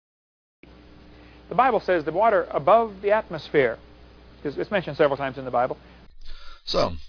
The Bible says the water above the atmosphere, because it's mentioned several times in the Bible. So,